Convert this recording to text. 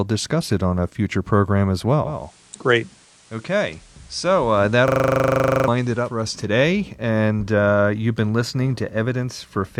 discuss it on a future program as well. Great. Okay. So uh, that'll wind it up for us today. And uh, you've been listening to Evidence for